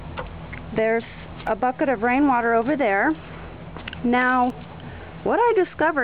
There's a bucket of rainwater over there. Now, what I discovered